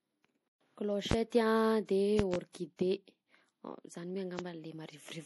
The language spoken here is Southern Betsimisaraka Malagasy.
clochette a, de orkide zany mi angamba le marivorivo